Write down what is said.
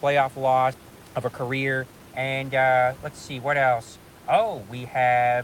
playoff loss of a career. And uh, let's see what else. Oh, we have